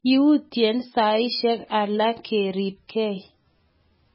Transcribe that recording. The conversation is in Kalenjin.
kiyutien saisiek alak ke ribgei